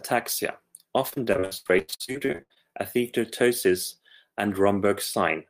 ataxia often demonstrate pseudoathetosis and Romberg's sign.